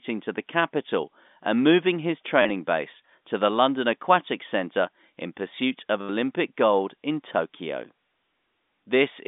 to the capital and moving his training base to the London Aquatic Centre in pursuit of Olympic gold in Tokyo. This